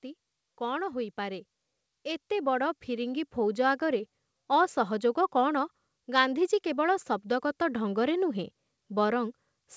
କ'ଣ ହୋଇପାରେ ? ଏତେବଡ଼ ଫିରିଙ୍ଗି ଫୌଜ ଆଗରେ ଅସହଯୋଗ କ'ଣ, ଗାନ୍ଧିଜୀ କେବଳ ଶବ୍ଦଗତ ଢଙ୍ଗରେ ନୁହେଁ ବରଂ